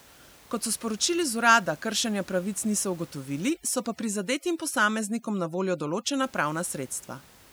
Kot so sporočili z urada, kršenja pravic niso ugotovili, so pa prizadetim posameznikom na voljo določena pravna sredstva.